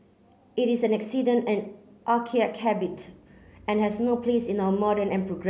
it is an accident and archaic habit and has no place in our modern and